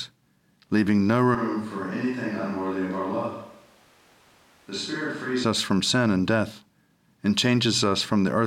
leaving no room for anything unworthy of our love. The Spirit frees us from sin and death and changes us from the earthly